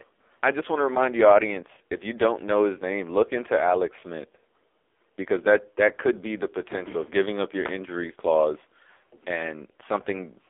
I just want to remind the audience: if you don't know his name, look into Alex Smith because that that could be the potential of giving up your injury clause and something